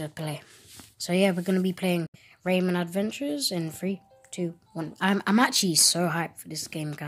to play. So yeah, we're going to be playing Rayman Adventures in three, two, one. I'm, I'm actually so hyped for this game,